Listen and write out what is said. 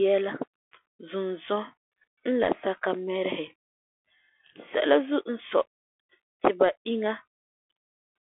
kuyɛɛla, zunzɔ, n la sakamɛrihe. Sɛla zuo n sɔi ti ba inya